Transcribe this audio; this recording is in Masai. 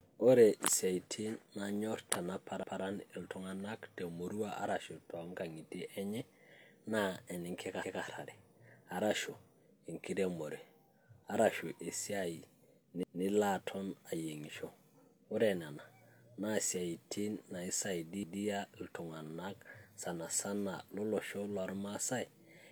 ore isiaitin nanyorr tenaparan iltung'anak temurua arashu tonkang'itie enye naa enkikarrare arashu enkiremore, arashu esiai nilo aton ayieng'isho ore nena naa siaitin naisaidia iltung'anak sanasana lolosho lormasae